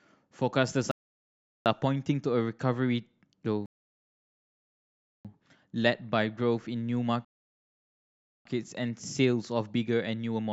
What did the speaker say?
forecasters are pointing to a recovery though led by growth in new markets and sales of bigger and newer